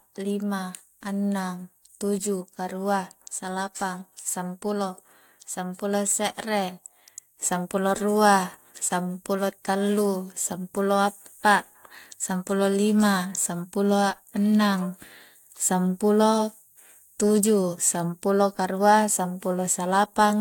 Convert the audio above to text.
lima annang, tuju, karua, salapang, sampulo Sampulong se're, sampulong rua sampulong tallu, sampulong appa, sampulong lima, sampulong annang sampulong tuju, sampulong karua, sampulong salapang